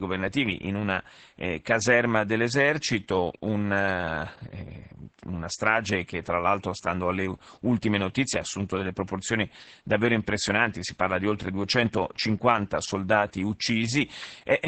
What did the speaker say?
governativi, in una eh, caserma dell'esercito, una, eh, una strage che tra l'altro, stando alle ultime notizie, ha assunto delle proporzioni davvero impressionanti, si parla di oltre 250 soldati uccisi. E,